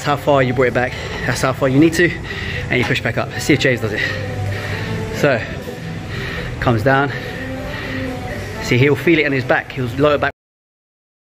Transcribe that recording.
how far you brought it back. That's how far you need to, and you push back up. See if James does it. So, comes down. See, he'll feel it in his back. His lower back